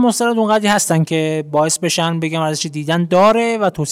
مسترد اونقدری هستن که باعث بشن بگم ارزش دیدن داره و توصیهش